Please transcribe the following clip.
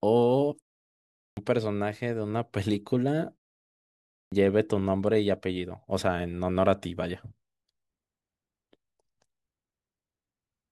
o un personaje de una película lleve tu nombre y apellido, o sea, en honor a ti, vaya.